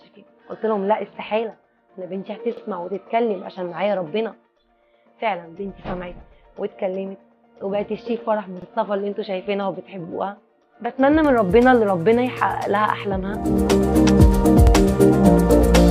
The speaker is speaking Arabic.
فيها قلت لهم لا استحالة أنا بنتي هتسمع وتتكلم عشان معايا ربنا فعلا بنتي سمعت واتكلمت وبقت الشيف فرح مصطفى اللي انتوا شايفينها وبتحبوها بتمنى من ربنا اللي ربنا يحقق لها احلامها